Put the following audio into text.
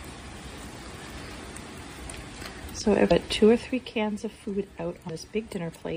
So every put two or three cans of food out this big dinner plate